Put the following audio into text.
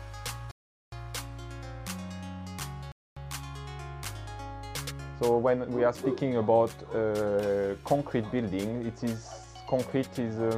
So when we are speaking about uh, concrete building, it is concrete is a